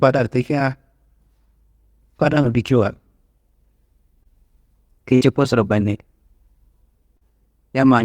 fadaro tikia, fadan bikiwa kici kosuro fanni, yam